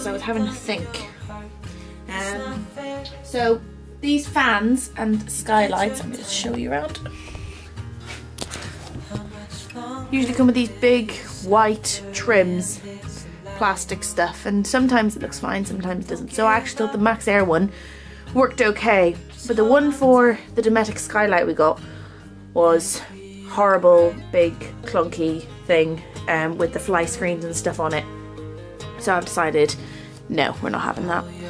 I was having a think. Um, so these fans and skylights, I'm going to show you around. Usually come with these big white trims, plastic stuff, and sometimes it looks fine, sometimes it doesn't. So I actually thought the Maxxair one worked okay, but the one for the Dometic skylight we got was horrible, big, clunky thing um, with the fly screens and stuff on it. So I have decided, no, we're not having that.